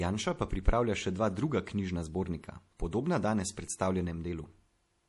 Janša pa pripravlja še dva druga knjižna zbornika, podobna danes predstavljenem delu.